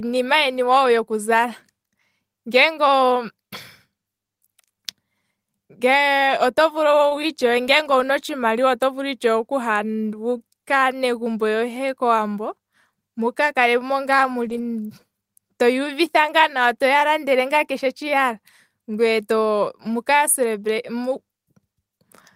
yeni yokuzala, ngeenge oto, nge owuna otshimaliwa oto vulu ithewe wuka naanegumbo yohe kowambo, muka kalemo ngaa muli, toya uvitha ngaa nawa toya landele shi yaala, ngweye to, muka celebrate,